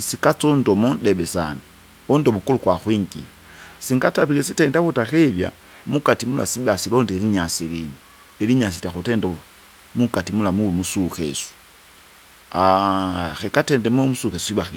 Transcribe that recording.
sikasu undomo undebe sana, undomo ukula ukwakingira, singatavie sitenda uvuta akija mukati mula siba silonde ilinyasi ilingi, lilinyasi ityakutenda uvuki umukati mula mulu usukesu. kikatindi munsuke siva